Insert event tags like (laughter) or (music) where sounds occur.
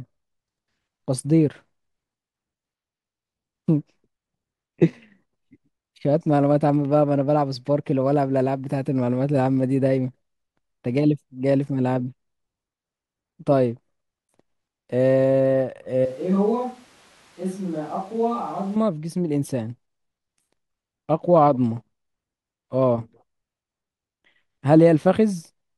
التصدير (laughs) شوية معلومات عامة بقى ما انا بلعب سباركل وبلعب الالعاب بتاعت المعلومات العامة دي دايما انت جالف جالف ملعبي طيب آه آه ايه هو اسم اقوى عظمة في جسم الانسان اقوى عظمة اه هل هي الفخذ